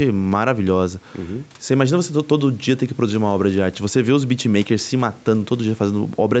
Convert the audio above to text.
maravilhosa. Uhum. Você imagina você todo dia ter que produzir uma obra de arte. Você vê os beatmakers se matando todo dia, fazendo obras